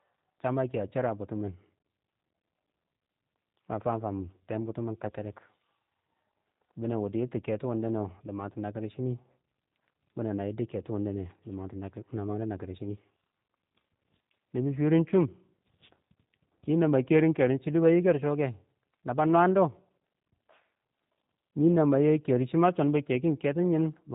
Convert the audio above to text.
shabəi kɛ a sher a butɔ mɪn mə fəng fəng tɛn bʊtʊmɪn kəkkədɛk bɪ nɛn wɪ dɪ kɛtʊ wɪndɛnɛ dɪ mangtɔ nakɪr shɪnɪ binɛng na yib dɪ keto windɛnɛ dɪ mangdo nakir nə məngdʊ nəkɪr shɪnɪ. Nɪbɔ firim shom ninong ma kɛ rɪm kerim shɪdo ba yika shoke naba nwandɔ nɪnəng ma yɛ kershi ma chombɔ kɛ kɪn kɛ tɪn mɪn mə